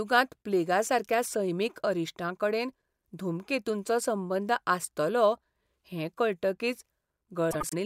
प्लेगासारक्या सैमीक अरिश्टांकडेन धूमकेतूंचो संबंद आसतालो हें कळटकीच